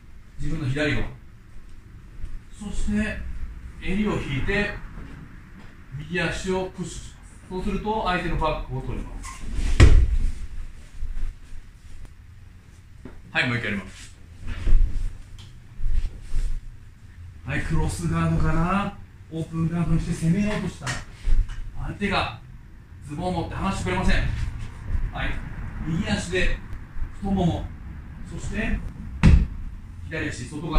自分の左側そして襟を引いて右足をプッシュしますそうすると相手のバックを取りますはいもう一回やりますはいクロスガードかなオープングランドにして攻めようとした相手がズボンを持って離してくれませんはい右足で太ももそして左足外側